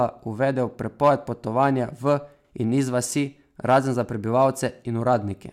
uvedel prepoved potovanja v in iz vasi razen za prebivalce in uradnike.